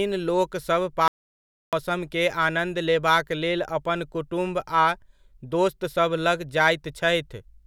दिन लोकसभ मौसम के आनन्द लेबाक लेल अपन कुटुम्ब आ दोस्तसभ लग जाइत छथि।